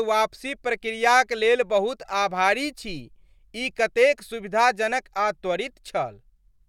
वापसी प्रक्रियाक लेल बहुत आभारी छी, ई कतेक सुविधाजनक आ त्वरित छल।